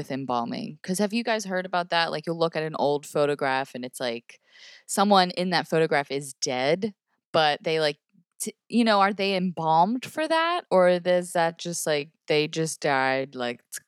with embalming? Because have you guys heard about that? Like you'll look at an old photograph and it's like someone in that photograph is dead, but they like T- you know are they embalmed for that or is that just like they just died like to